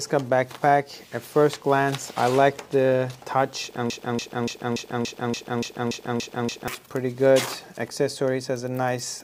backpack. At first glance, I like the touch and looks pretty good. Accessories has a nice